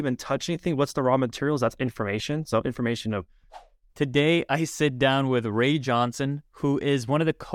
even touch anything. What's the raw materials? That's information. So information of today. I sit down with Ray Johnston, who is one of the